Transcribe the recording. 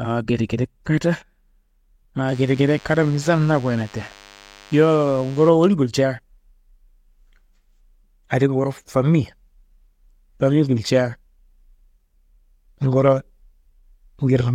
aa gedegede kadaa, aa gedegede kadaa nizam na koyina te. Yowo nguro woli wulca adi nguro famiye, fami gulca guro njirinumaá